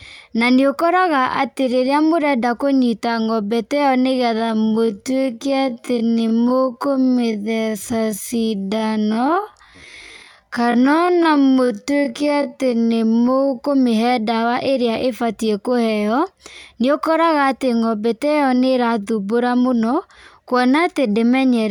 na nĩ ũkoraga atĩ rĩrĩa mũrenda kũnyita ngombe ta ĩyo nĩgetha mũtwĩke atĩ nĩmũkũmĩtheca cindano, kana ona mũtwĩke nĩmũkũmĩhe ndawa iria ibatiĩ kũheo , nĩ ũkoraga atĩ ngombe ta ĩyo nĩ ĩrathumbũra mũno, kuona atĩ ndĩmenyerete,